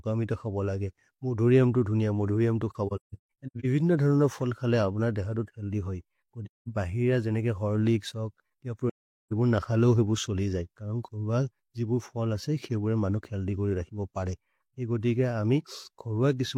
पोक अमित खब लगे मुधुरि अम्तु धुनिअ। मुधुरि अम्तु खब लगे जने। भिभिर्न धरन फल् खले अब्न देह तो हेअल्थ्य् होइ को बहिर जने के। हर्लीक्स् होक् केओ अबुन् न खलो होइ। भु सोलि जये करम् खोर्व जिबु फल् असे खेबुरे मनो खेअल्थि। कोरि रहि बो परे एको देके अमि खोर्व किस्मन्